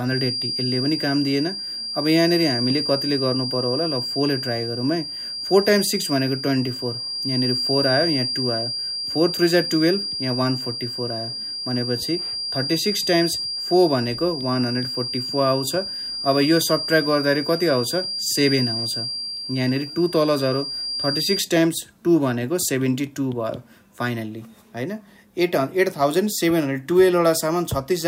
hundred eighty यसले पनि काम दिएन अब यहाँनिर हामीले कतिले गर्नु पऱ्यो होला ल फोरले ट्राई गरौँ है फोर टाइम्स सिक्स भनेको ट्वेन्टी फोर यहाँनिर फोर आयो यहाँ टू आयो फोर थ्री जा टुवेल्भ यहाँ वान फोर्टी फोर आयो भनेपछि थर्टी सिक्स टाइम्स फोर भनेको वान हन्ड्रेड फोर्टी फोर आउँछ अब यो सब्ट्र्याक गर्दाखेरि कति आउँछ सेभेन आउँछ यहाँनिर टु तल झरो थर्टी सिक्स टाइम्स टू भनेको सेभेन्टी टू भयो फाइनल्ली होइन eight eight thousand seven hundred टुवेल्भवटा सामान छत्तिसजना